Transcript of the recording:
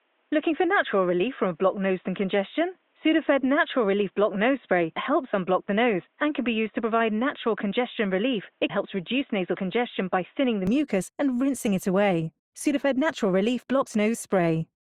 Looking for natural relief from a blocked nose and congestion? Sudafed Natural Relief Block Nose Spray helps unblock the nose and can be used to provide natural congestion relief. It helps reduce nasal congestion by thinning the mucus and rinsing it away. Sudafed Natural Relief Blocks Nose Spray.